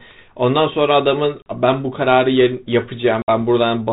Ondan sonra adamın ben bu kararı yapacağım, ben buradan